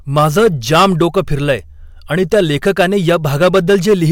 माझं जाम डोकं फिरलंय आणि त्या लेखकाने या भागाबद्दल जे